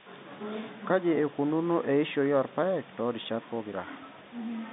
Kaji eikununo eishoi oorpaek too rishat pokira.